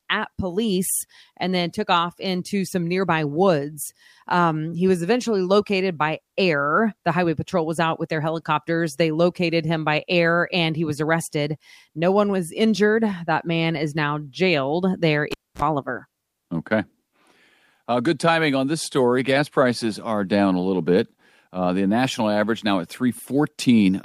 at police and then took off into some nearby woods. Um, he was eventually located by air. The highway patrol was out with their helicopters. They located him by air and he was arrested. No one was injured. That man is now jailed there Bolivar. Okay. Uh, good timing on this story. Gas prices are down a little bit. Uh, the national average now at 314